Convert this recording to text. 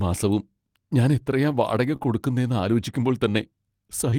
മാസവും ഞാൻ എത്രയാ വാടക കൊടുക്കുന്നേന്ന് ആലോചിക്കുമ്പോൾ തന്നെ